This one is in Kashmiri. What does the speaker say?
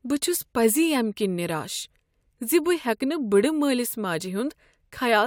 بہٕ چھُس پزی امہِ كِنۍ نِراش زِ بہ ہیكہٕ نہٕ بٕڑٕ مٲلِس ماجہِ ہُند خیال